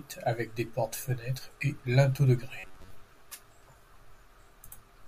avec des portes, fenêtres et linteaux de grès.